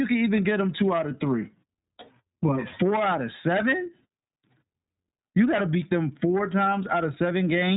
you could even get them two out of three. But four out of seven, you got to beat them four times out of seven